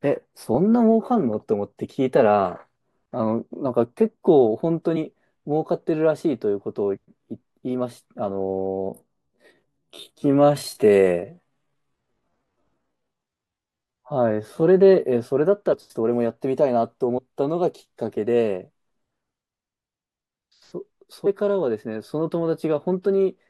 え、そんな儲かんのと思って聞いたら、あの、なんか結構本当に儲かってるらしいということをい言いまし、あの、聞きまして、はい、それで、え、それだったちょっと俺もやってみたいなと思ったのがきっかけで、そ、それからはですね、その友達が本当に